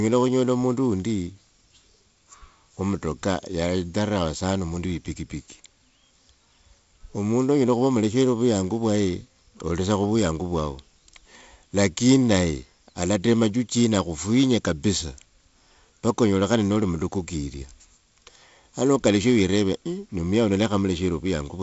Onyela khunyola mundu wundi wo mutoka yadharawa sana mundu we e pikipiki. Omundu onyela khuva omleshere vuyangu vwaye, olisa tsa khuvuyangu vwao lakini naye alatema juu chini akhufinye kabisa mpaka onyolekhane noli mulukuku ilya. Kha nokalushe wireve iiih, ne muya uno ekhamleshere vuyangu